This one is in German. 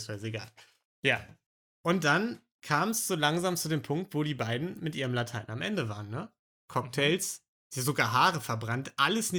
egal. Ja. Und dann kam es so langsam zu dem Punkt, wo die beiden mit ihrem Latein am Ende waren, ne? Cocktails, mhm. sogar Haare verbrannt, alles nicht